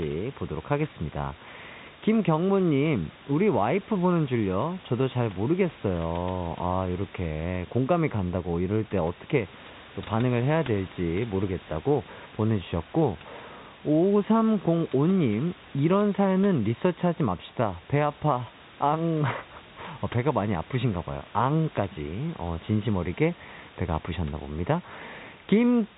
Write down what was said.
분씩 보도록 하겠습니다. 김경무님, 우리 와이프 보는 줄요? 저도 잘 모르겠어요. 아, 이렇게 공감이 간다고 이럴 때 어떻게 또 반응을 해야 될지 모르겠다고 보내주셨고, 5305님, 이런 사연은 리서치 하지 맙시다. 배 아파. 앙. 어, 배가 많이 아프신가 봐요. 앙까지. 어, 진심 어리게 배가 아프셨나 봅니다.